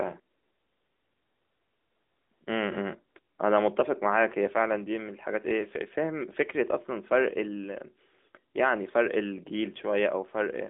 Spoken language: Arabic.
ايوه امم إمم. انا متفق معاك هي فعلا دي من الحاجات ايه ف- فاهم فكرة اصلا فرق ال يعني فرق الجيل شوية او فرق